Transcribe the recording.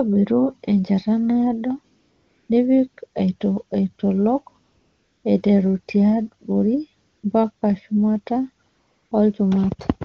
Ntobiru enchata naado nipik aitolok aiteru tiabori ompaka shumata olchumati.